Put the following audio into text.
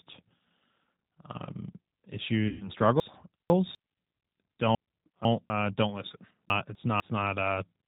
um, issues struggles, don't uh, don't listen. It's not it's not uh,